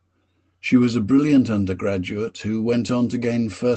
She was a brilliant undergraduate who went on to gain first